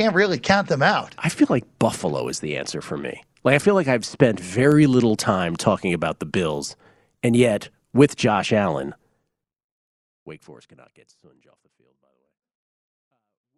can't really count them out. I feel like Buffalo is the answer for me. Like I feel like I've spent very little time talking about the Bills, and yet with Josh Allen, Wake Forest cannot get Sunge off the field. By the way, uh,